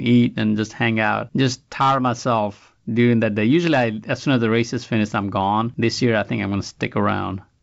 eat and just hang out. Just tire myself during that day. Usually, I, as soon as the race is finished, I'm gone. This year, I think I'm gonna stick around